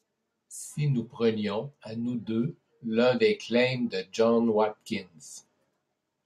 Si nous prenions, à nous deux, l’un des claims de John Watkins?